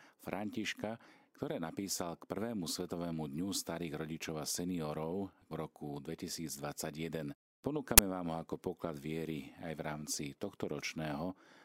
Františka, ktoré napísal k prvému svetovému dňu starých rodičov a seniorov v roku 2021. Ponúkame vám ho ako poklad viery aj v rámci tohto ročného